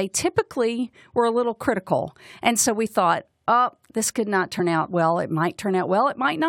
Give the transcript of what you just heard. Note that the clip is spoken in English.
typically were a little critical. And so we thought, oh, this could not turn out well. It might turn out well. It might